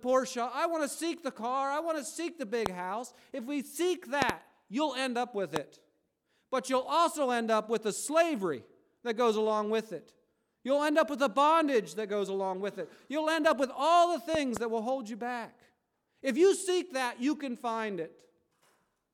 Porsche, I want to seek the car, I want to seek the big house, if we seek that, you'll end up with it. But you'll also end up with the slavery that goes along with it. You'll end up with the bondage that goes along with it. You'll end up with all the things that will hold you back. If you seek that, you can find it.